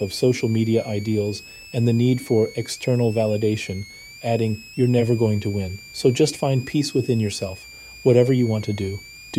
of social media ideals and the need for external validation, adding, You're never going to win, so just find peace within yourself. Whatever you want to do, do